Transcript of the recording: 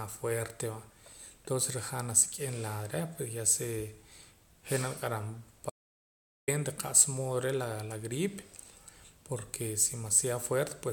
fuerte va tonses rajaam nasik'im lado reh ya sea je' naniq'aram pa depende qa'sa mood re' la gripe porque si demaciado fuerte pues